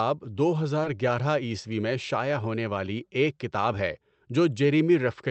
دو ہزار گیارہ عیسوی میں شائع ہونے والی ایک کتاب ہے جو جیریمی رفکن